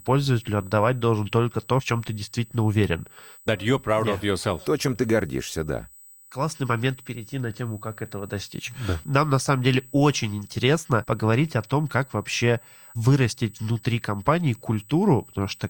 пользователю отдавать должен только то, в чем ты действительно уверен. That you're proud yeah. of yourself. То, чем ты гордишься, да классный момент перейти на тему, как этого достичь. Да. Нам на самом деле очень интересно поговорить о том, как вообще вырастить внутри компании культуру, потому что